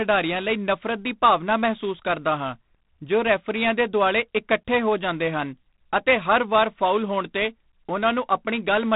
ਖਿਡਾਰੀਆਂ ਲਈ ਨਫ਼ਰਤ ਦੀ ਭਾਵਨਾ ਮਹਿਸੂਸ ਕਰਦਾ ਹਾਂ ਜੋ ਰੈਫ਼ਰੀਆਂ ਦੇ ਦੁਆਲੇ ਇਕੱਠੇ ਹੋ ਜਾਂਦੇ ਹਨ ਅਤੇ ਹਰ ਵਾਰ ਫਾਉਲ ਹੋਣ 'ਤੇ ਉਨ੍ਹਾਂ ਨੂੰ ਆਪਣੀ ਗੱਲ